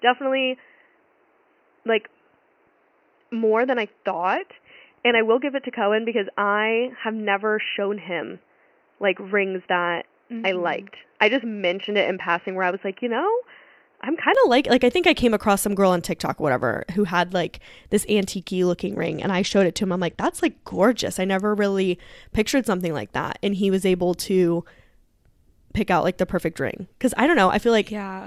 definitely like more than i thought and i will give it to Kohen because i have never shown him like rings that mm-hmm. I liked. I just mentioned it in passing where I was like, you know, I'm kind of like like I think I came across some girl on TikTok whatever who had like this antique looking ring and I showed it to him. I'm like, that's like gorgeous. I never really pictured something like that. And he was able to pick out like the perfect ring cuz I don't know. I feel like yeah